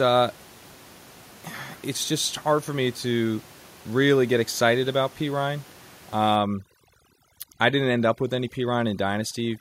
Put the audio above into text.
uh, it's just hard for me to really get excited about P Um, I didn't end up with any Perine in Dynasty,